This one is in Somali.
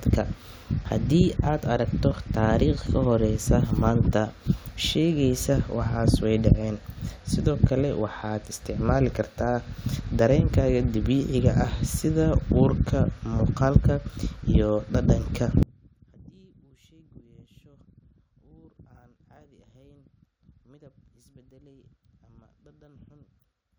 Haddii aad aragto taariikh ka horeysa maanta, sheygaasi waa dhacay. Sidoo kale, waxaad isticmaali kartaa dareenkaaga dabiiciga ah sida urka, muuqaalka iyo dhadhanka. Haddii uu sheygu yeesho ur aan caadi ahayn, midab is beddelay ama dhadhan xun,